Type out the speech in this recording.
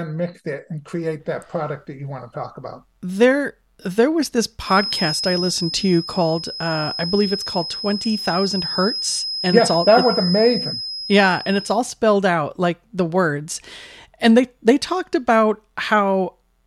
then mix it and create that product that you want to talk about. There there was this podcast I listened to called, uh, I believe it's called 20,000 Hertz. And yeah, it's all that it, was amazing. Yeah. And it's all spelled out like the words. And they, they talked about how